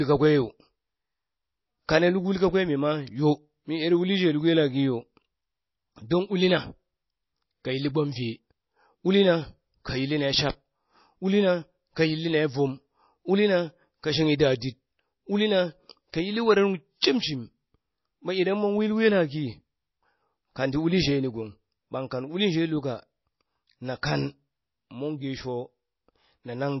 kakwe yo kane luk uli kakwe mima yo mi er uli she luk yelaki yo, don ulina ka yilli gbomve, ulina ka yilli ne shab. ulina ka yilli ne vum, ulina ka shinghi dadit, ulina ka yilli were nuŋ shimshim, ɓa idan mon wi luk yelaki kanti uli sheni gong, ɓan kan uli she lul ka na kan mon gesho na nang